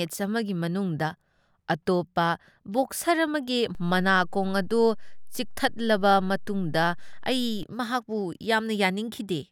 Match ꯑꯃꯒꯤ ꯃꯅꯨꯡꯗ ꯑꯇꯣꯞꯄ ꯕꯣꯛꯁꯔ ꯑꯃꯒꯤ ꯃꯅꯥꯀꯣꯡ ꯑꯗꯨ ꯆꯤꯛꯊꯠꯂꯕ ꯃꯇꯨꯡꯗ ꯑꯩ ꯃꯍꯥꯛꯄꯨ ꯌꯥꯝꯅ ꯌꯥꯅꯤꯡꯈꯤꯗꯦ ꯫